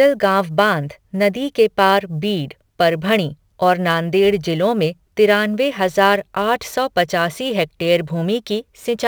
मजलगाँव बाँध, नदी के पार, बीड, परभणी और नांदेड़ जिलों में तिरानवे हजार आठ सौ पचासी हेक्टेयर भूमि की सिंचाई